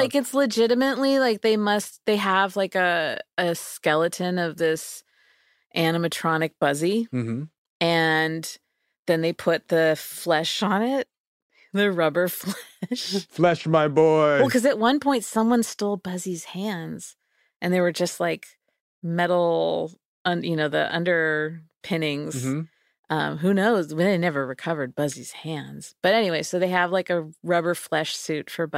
Like it's legitimately like they must they have like a a skeleton of this animatronic Buzzy, mm-hmm. and then they put the flesh on it, the rubber flesh. flesh, my boy. Well, because at one point someone stole Buzzy's hands, and they were just like metal, un, you know, the underpinnings. Mm-hmm um, who knows? They never recovered Buzzy's hands. But anyway, so they have like a rubber flesh suit for